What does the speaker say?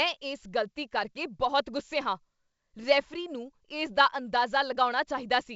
ਇਸ ਗ਼ਲਤੀ ਕਰਕੇ ਬਹੁਤ ਗੁੱਸੇ ਹਾਂ! ਰੈਫਰੀ ਨੂੰ ਇਸ ਦਾ ਅੰਦਾਜ਼ਾ ਲਗਾਉਣਾ ਚਾਹੀਦਾ ਸੀ।